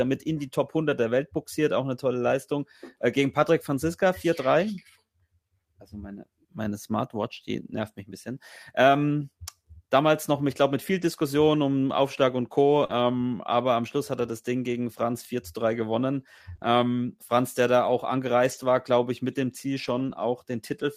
damit in die Top 100 der Welt buxiert. Auch eine tolle Leistung. Äh, gegen Patrick Franziska 4-3. Also meine, meine Smartwatch, die nervt mich ein bisschen. Ähm, damals noch, ich glaube, mit viel Diskussion um Aufschlag und Co. Ähm, aber am Schluss hat er das Ding gegen Franz 4 3 gewonnen. Ähm, Franz, der da auch angereist war, glaube ich, mit dem Ziel schon auch den Titel